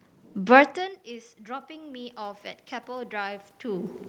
Burton is dropping me off at Keppel Drive Two